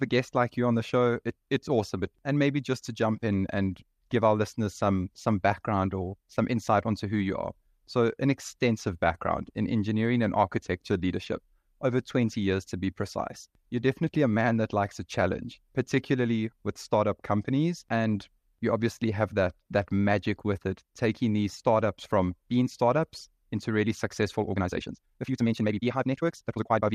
a guest like you on the show, it, it's awesome. and maybe just to jump in and give our listeners some some background or some insight onto who you are. So an extensive background in engineering and architecture leadership over 20 years to be precise. You're definitely a man that likes a challenge, particularly with startup companies and you obviously have that that magic with it, taking these startups from being startups into really successful organizations. A few to mention maybe Beehive Networks that was acquired by